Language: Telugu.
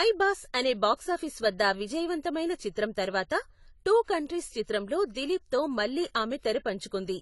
మై బాస్ అనే బాక్సాఫీస్ వద్ద విజయవంతమైన చిత్రం తర్వాత టూ కంట్రీస్ చిత్రంలో దిలీప్తో మళ్ళీ ఆమె తెర పంచుకుంది.